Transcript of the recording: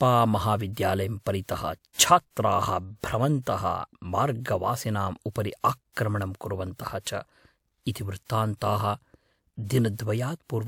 पचैयप्पामहाविद्यालयं परितः छात्राः भ्रमन्तः, मार्गवासिनाम् उपरि आक्रमणं कुर्वन्तः च इति वृत्तान्ताः दिनद्वयात् पूर्वं